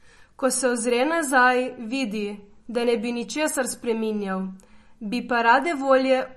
Ko se ozre nazaj, vidi, da ne bi ničesar spreminjal, bi pa rade volje